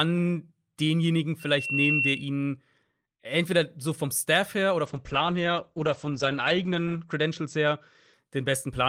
dann denjenigen vielleicht nehmen, der ihnen entweder so vom Staff her oder vom Plan her oder von seinen eigenen Credentials her den besten Plan